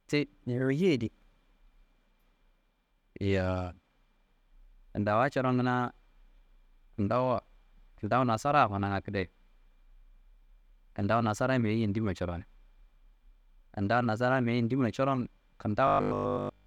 ti «unitelligible » yowo kintawaá coron kuna kintawuwa kintawu nasara ku nanga kidaye. Kintawu nasarayi min yindinna coron, kintawu nassara min yindinna coron kintawu dowu